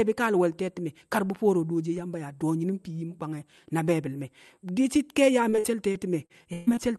ka̱ wele teti̱me ka̱rbu̱ to̱ro̱ di̱chi̱ye ya̱mba̱ ya̱ do̱o̱yi̱nu̱m fi̱i̱yi̱m kwa̱nge na̱ bebi̱l me, di̱di̱ ya̱melchel teti̱ me, ya̱ mekchele